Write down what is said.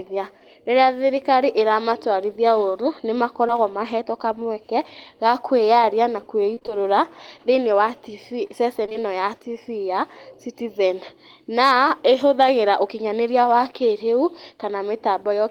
Rĩrĩa thirikari ĩramatwarithia ũũru, nĩmagokarwo mahetwo kamweke ga kwĩyaria na kwĩitũrũra thĩini wa tv ceceni ĩno ya tv ya Citizen. Na ĩhũthagĩra ũkinyanĩirĩa wa kĩrĩu kana mĩtambo ya